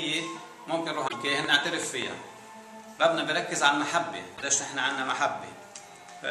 ممكن نروح الكاهن نعترف فيها ربنا بيركز على المحبه قديش نحن عندنا محبه